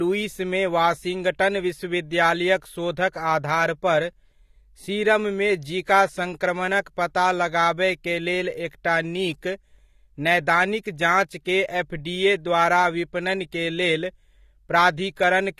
लुइसमे Washington विश्वविद्यालयक शोधक आधारपर, सीरममे जीका संक्रमणक पता लगाबय केलेल एकटा नीक नैदानिक जाँचकेँ एफडीए द्वारा विपणन केलेल प्राधिकरण